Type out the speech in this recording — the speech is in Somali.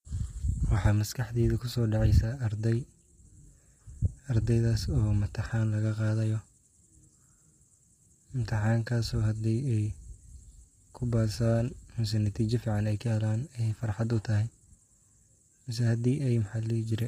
Waxaa maskaxdayda kusoo dhacaysaa arday. Ardaydas oo mataxaan laga qaadayo. Mitaxaankaas oo hadii ay ku baasaan mise natiijo badan ay ka helaan ay farxad utahay. mise hadii ay